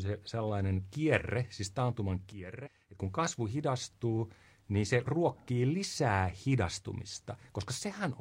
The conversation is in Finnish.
se sellainen kierre, siis taantuman kierre, että kun kasvu hidastuu, niin se ruokkii lisää hidastumista, koska sehän